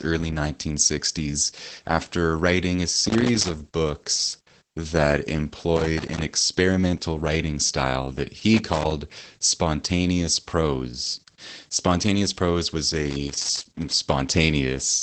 early 1960s, after writing a series of books that employed an experimental writing style that he called spontaneous prose. Spontaneous prose was a spontaneous